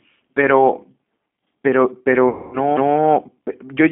pero, pero, pero no, yo llegué